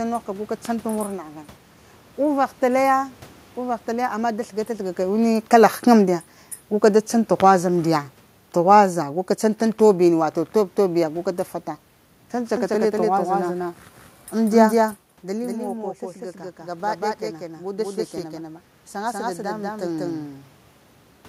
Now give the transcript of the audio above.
nohaka guka chanta an wurnaha ngane uvaha tallaya uvaha tallaya ama da thagata thagaka enna kala ghakana amdiya chan tuhaza amdiya tuhuza guka chanta an tobbini wato tobtobiya chancaka tali tuhazana amdiya ndali mokko, thagthaga gabadaya kenabiba thiyow kenan ba daya shagasa dadamban ta